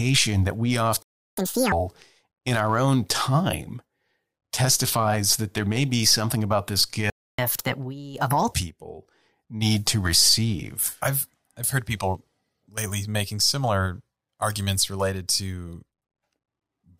that we often feel in our own time testifies that there may be something about this gift that we, of all people, need to receive. I've I've heard people lately making similar arguments related to